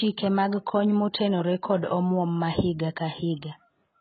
chike mag kony motenore kod omwom ma higa ka higa